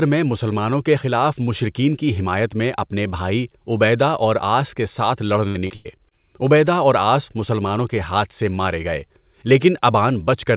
میں مسلمانوں کے خلاف مشرکین کی حمایت میں اپنے بھائی عبیدہ اور عاص کے ساتھ لڑنے نکلے، عبیدہ اور عاص مسلمانوں کے ہاتھ سے مارے گئے، لیکن ابان بچ کر